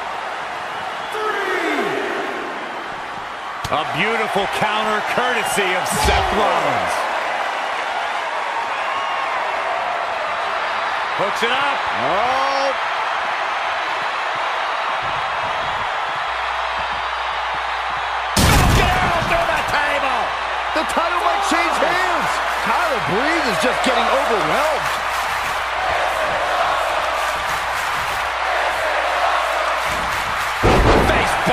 Three. A beautiful counter courtesy of Seth Rollins. Hooks it up. Oh. Mascherano through the table. The title might change hands. Tyler Breeze is just getting overwhelmed. Facebuster